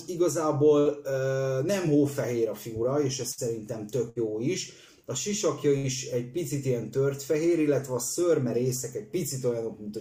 igazából nem hófehér a figura, és ez szerintem tök jó is. A sisakja is egy picit ilyen tört fehér, illetve a szörme részek egy picit olyanok, mint